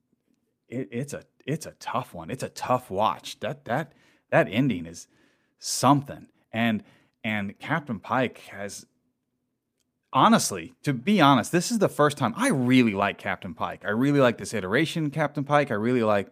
it, it's a it's a tough one. It's a tough watch. That that that ending is something. And and Captain Pike has honestly, to be honest, this is the first time I really like Captain Pike. I really like this iteration Captain Pike. I really like